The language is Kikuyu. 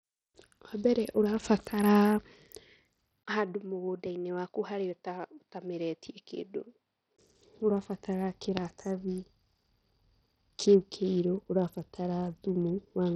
Wa mbere ũrabatara, handũ mũgũnda-inĩ waku haria ũta ũtameretie kĩndũ, ũrabatara kĩratathi, kĩu kĩirũ, ũrabatara thumu wa